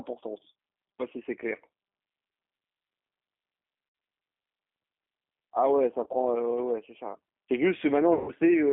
d'importance. Je sais pas si c'est clair. Ah ouais, ça prend. euh, ouais, ouais, c'est ça. C'est juste que maintenant, sais,